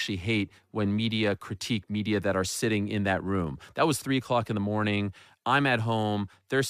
actually hate when media critique media that are sitting in that room. That was three o'clock in the morning. I'm at home. They're